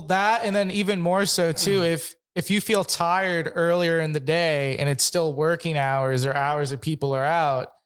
that and then even more so too if if you feel tired earlier in the day and it's still working hours or hours that people are out,